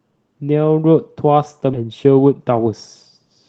Neil Road Tuas Terminal and Sherwood Towers